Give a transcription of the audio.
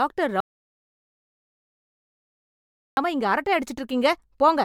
Doctor பண்ணாம இங்க அரட்ட அடிச்சுட்டு இருக்கீங்க. போங்க.